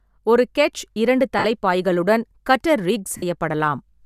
ஒரு கெட்ச் இரண்டு தலை பாய்களுடன் கட்டர்-ரிக் செய்யப்படலாம்.